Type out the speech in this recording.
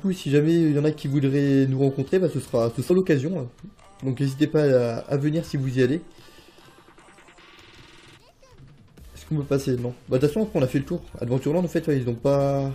coup, si jamais il y en a qui voudraient nous rencontrer, bah, ce sera, ce sera l'occasion. Hein. Donc n'hésitez pas à, venir si vous y allez. Est-ce qu'on peut passer Non. Bah de toute façon, on a fait le tour. Adventureland, en fait, ils ont pas...